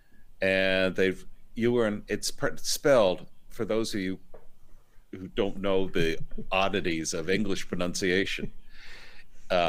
And they've, you were, in, it's spelled, for those of you who don't know the oddities of English pronunciation,